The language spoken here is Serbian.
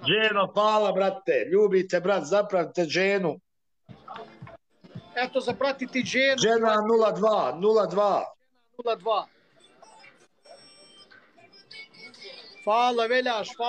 Ženo, hvala brate, ljubite brat, zapratite ženu. Eto, zapratite ženu. Žena 02, 02. 02. Hvala Veljaš,